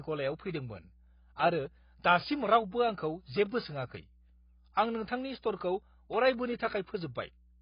गलायाव फैदोंमोन आरो दासिम रावबो आंखौ जेबो सोङाखै। आं नोंथांनि स्ट'रखौ अरायबोनि थाखाय फोजोबबाय।